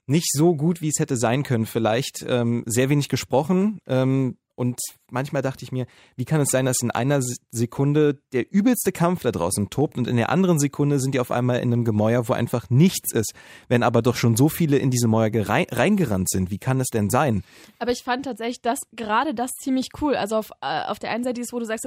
nicht so gut, wie es hätte sein können. Vielleicht ähm, sehr wenig gesprochen ähm, und manchmal dachte ich mir, wie kann es sein, dass in einer Sekunde der übelste Kampf da draußen tobt und in der anderen Sekunde sind die auf einmal in einem Gemäuer, wo einfach nichts ist, wenn aber doch schon so viele in diese Mäuer reingerannt sind. Wie kann es denn sein? Aber ich fand tatsächlich das, gerade das ziemlich cool. Also auf, äh, auf der einen Seite, dieses, wo du sagst,